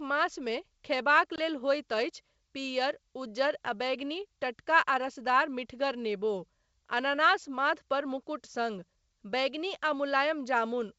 मासमे खयबाक लेल होइत अछि पीअर, उजर आ बैंगनी टटका आ रसदार मीठगर नेबो, अनानास माथपर मुकुट सङ्ग, बैंगनी आ मुलायम जामुन,